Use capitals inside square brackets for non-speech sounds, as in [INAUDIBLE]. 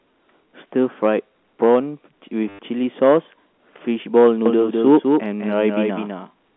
stir fried prawn [UNINTELLIGIBLE] with chili sauce fishball noodle soup and ribena